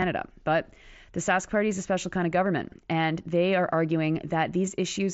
Canada. But the Sask Party is a special kind of government, and they are arguing that these issues